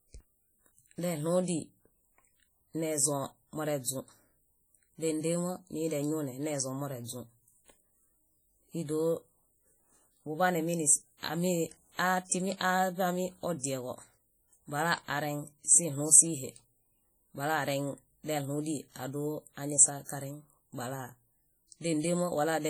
Deɭũ díi nezomoreźũ, déendema ni deñune nezomoreźũ. Íi dóo buḃane miini amii atimi aaźami odieġo, balareŋ siɭũ síihe, balareŋ aa dóo añasakareŋ balaa déndema wala